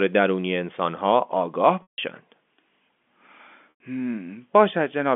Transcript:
درونی انسانها آگاه باشند باشد جناب